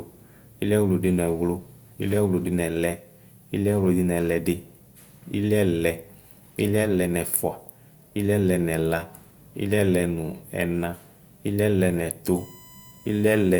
iliɛwlʋdi nɛwlʋ iliɛwlʋdi nɛwlʋdi iliɛwlʋdi nɛlɛ iliɛwlʋde nɛlɛde iliɛlɛ iliɛlɛ nɛde iliɛlɛ nɛfʋa iliɛlɛ nɛla iliɛlɛ nʋ nɛna iliɛlɛ nɛtʋ iliɛlɛ